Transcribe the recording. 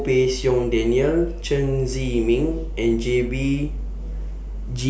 Pei Siong Daniel Chen Zhiming and J B